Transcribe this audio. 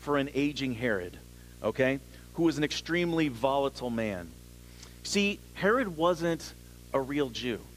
for an aging Herod, okay, who was an extremely volatile man. See, Herod wasn't a real Jew.